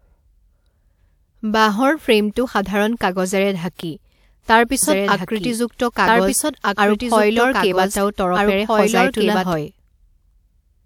বাঁহৰ ফ্ৰেমটো সাধাৰণ কাগজেৰে ঢাকি তাৰ পিছত আকৃতিযুক্ত কাগজ আৰু ফয়লৰ কেইবাটাও তৰপেৰে সজাই তোলা হয়।